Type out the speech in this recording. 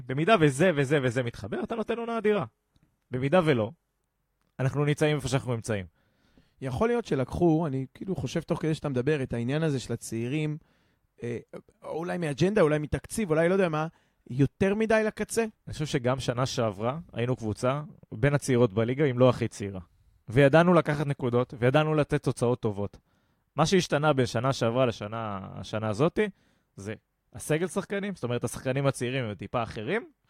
במידה וזה וזה וזה מתחבר, אתה נותן עונה אדירה. במידה ולא, אנחנו נמצאים איפה שאנחנו נמצאים. יכול להיות שלקחו, אני כאילו חושב תוך כדי שאתה מדבר, את העניין הזה של הצעירים, אה, אולי מאג'נדה, אולי מתקציב, אולי לא יודע מה, יותר מדי לקצה? אני חושב שגם שנה שעברה היינו קבוצה בין הצעירות בליגה, אם לא הכי צעירה. וידענו לקחת נקודות, וידענו לתת תוצאות טובות. מה שהשתנה בין שנה שעברה לשנה הזאתי, זה הסגל שחקנים, זאת אומרת, השחקנים הצעירים הם טיפה אחרים,